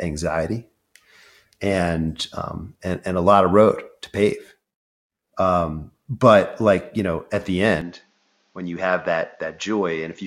anxiety and um, and and a lot of road to pave. Um, but like you know, at the end, when you have that that joy, and if you